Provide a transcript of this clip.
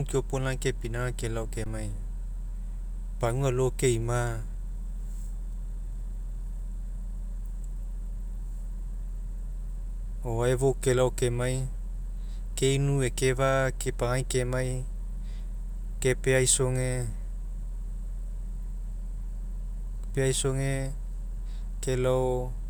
keopolaga kepinauga kelao kemai pagua alo keima o'oae fou kelao kemai keinu ekefa'a kepagai kemai kepeaisoge, kepeaisoge kelao